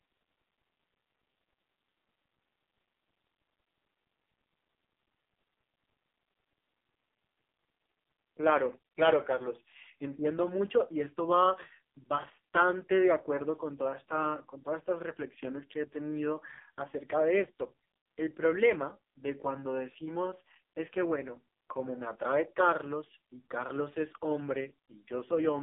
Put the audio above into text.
Claro, claro, Carlos. Entiendo mucho y esto va bastante de acuerdo con toda esta, con todas estas reflexiones que he tenido acerca de esto. El problema de cuando decimos es que, bueno, como me atrae Carlos y Carlos es hombre y yo soy